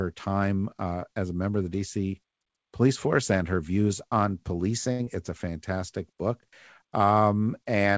her time uh, as a member of the DC police force and her views on policing. It's a fantastic book. Um, and